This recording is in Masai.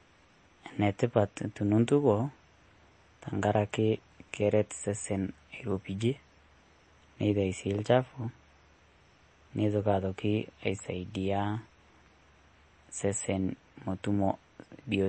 Enetipat tonintukuo tenkaraki keret sesen airopijie neitayu sii lchafu netoki aitoki aisaidia sesen metutumo